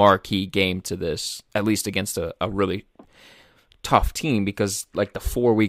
marquee game to this, at least against a, a really tough team because like the four weeks